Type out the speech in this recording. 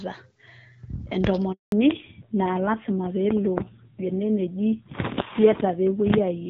entomononi naa lasima peelo ene neji theatre pepuoi ayieng